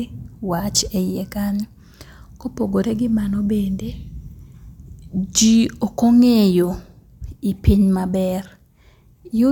wach e iye kanyo. Kopogore gi mano bende, ji okong'eyo i piny maber,